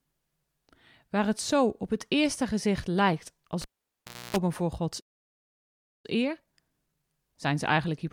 Waar het zo op het eerste gezicht lijkt alsof opkomen voor Gods eer, zijn ze eigenlijk